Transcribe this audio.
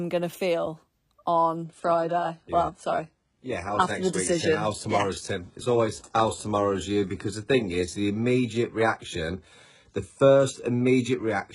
going to feel on Friday? Yeah. Well, sorry. Yeah, how's After next week's Tim? How's tomorrow's yeah. Tim? It's always how's tomorrow's you because the thing is, the immediate reaction, the first immediate reaction